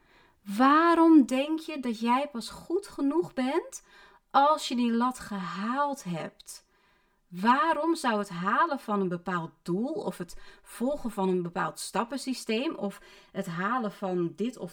Waarom denk je dat jij pas goed genoeg bent als je die lat gehaald hebt, waarom zou het halen van een bepaald doel of het volgen van een bepaald stappensysteem of het halen van dit of